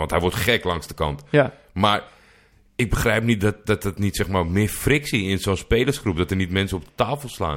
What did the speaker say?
want hij wordt gek langs de kant. Ja. Maar ik begrijp niet dat, dat dat niet zeg maar meer frictie in zo'n spelersgroep... dat er niet mensen op tafel slaan.